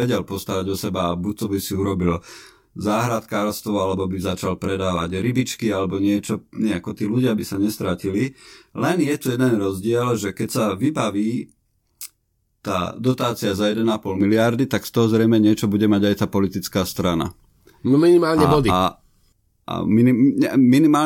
vedel postarať o seba a buď to by si urobil záhradkárstvo, alebo by začal predávať rybičky, alebo niečo, nejako tí ľudia by sa nestratili. Len je tu jeden rozdiel, že keď sa vybaví tá dotácia za 1,5 miliardy, tak z toho zrejme niečo bude mať aj tá politická strana. No minimálne a, body. A, a minim, minimálne